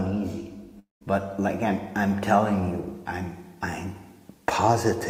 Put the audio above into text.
uneasy. But like I'm, I'm telling you, I'm, I'm positive